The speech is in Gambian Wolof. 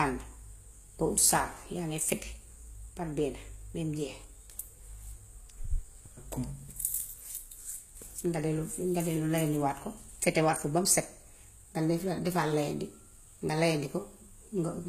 paan ba, hut saabu yaa ngee fete pat bee nee bam jeex. Su ko defee, suñ defee ñu layandiwaat ko, fetewaat ko bam set, nga def defaat layandi, nga layandi ko, nga